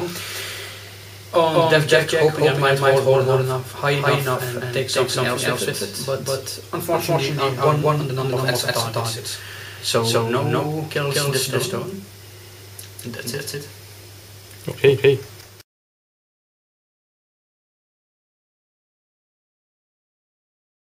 wrong. On Deathjack, hoping I might roll hold enough, high enough and take something else with it, but unfortunately I won on the number of extra targets. So no kills this turn. And that's it. Okay.